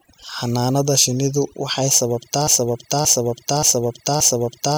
Xannaanada shinnidu waxay sababtaa